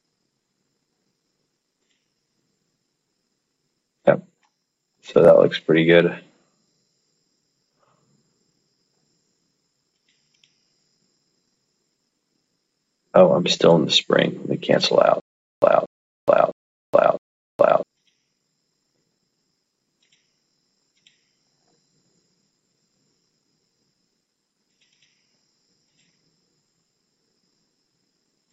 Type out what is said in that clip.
So that looks pretty good. Oh, I'm still in the spring. Let me cancel out.